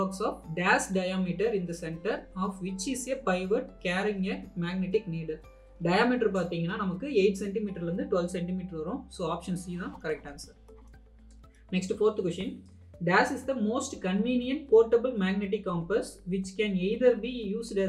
box of dash diameter in the center of which is a pivot carrying a magnetic needle. Diameter பார்த்தீங்கன்னா நமக்கு eight சென்டிமீட்டர்லேருந்து twelve centimetre வரும் so option C தான் correct answer next fourth question DAS is the most convenient portable magnetic compass which can either be used as